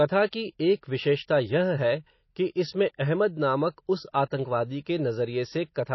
कथा की एक विशेषता, यह है, कि इसमें अहमद नामक उस आतंकवादी के नज़रिए से, कथा